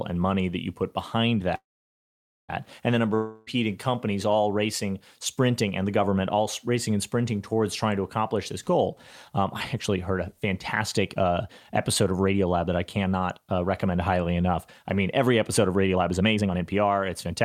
and money that you put behind that, and the number competing companies all racing, sprinting, and the government all racing and sprinting towards trying to accomplish this goal. Um, I actually heard a fantastic uh, episode of Radiolab that I cannot uh, recommend highly enough. I mean, every episode of Radiolab is amazing on NPR; it's